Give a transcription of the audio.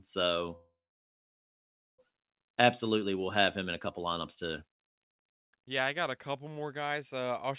So absolutely, we'll have him in a couple lineups too. Yeah, I got a couple more guys. Uh, I'll